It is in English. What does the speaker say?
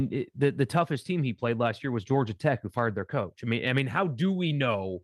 it, the the toughest team he played last year was Georgia Tech, who fired their coach. I mean, I mean, how do we know